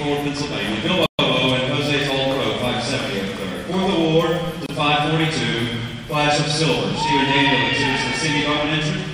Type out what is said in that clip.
Pennsylvania, Bill Bobo, and Jose Tolbro, 570 at third. Fourth award to 542, Flash of Silver, Stephen Daniel and Citizen City Elementary,